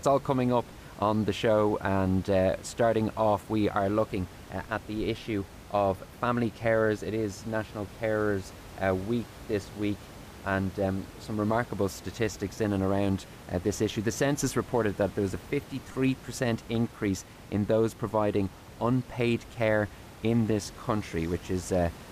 It's all coming up on the show, and uh, starting off, we are looking uh, at the issue of family carers. It is National Carers uh, Week this week and um, some remarkable statistics in and around uh, this issue. The census reported that there was a 53% increase in those providing unpaid care in this country, which is uh,